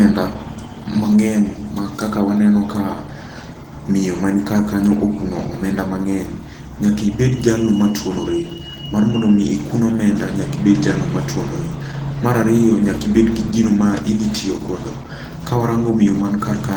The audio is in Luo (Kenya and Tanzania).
omenda mang'eny ma kaka waneno ka miyo man kar kanyo okuno omenda mang'eny, nyaka ibed jalno matuonore. Mar mondo mi ikun omenda nyaka ibed jalno matuonore. Mar ariyo nyaka ibed gi gino ma idhi tiyo godo. Ka warango miyo man kar